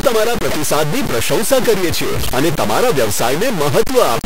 તમારા પ્રતિસાદની પ્રશંસા કરીએ છીએ અને તમારા વ્યવસાયને મહત્ત્વ આપીએ